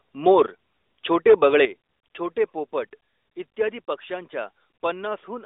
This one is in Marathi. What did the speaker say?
मोर, छोटे बगळे, छोटे पोपट इत्यादी पक्ष्यांच्या पन्नास हून